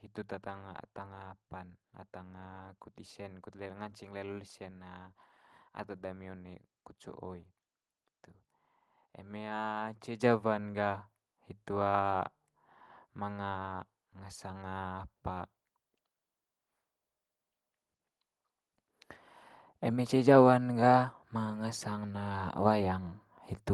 hitu apa'n latang kut dise'n kut nganceng lelo lise'n adat dami one kut co'o i. Eme ce jawa'n ga hitu manga ngasang apa, eme ce jawa'n gah manga ngasang ne wayang hitu,